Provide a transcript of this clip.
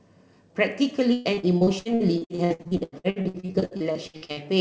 practically and emotionally it has been a very difficult election campaign